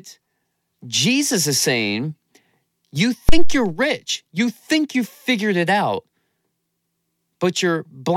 Jesus is saying, you think you're rich, you think you figured it out, but you're